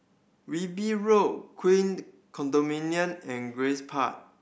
Wilby Road Queened Condominium and Grace Park